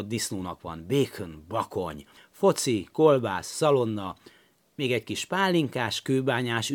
disznónak van. Bacon, bakony. Foci, kolbász, szalonna, még egy kis pálinkás, kőbányás